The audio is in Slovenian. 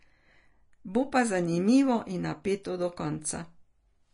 Bo pa zanimivo in napeto do konca.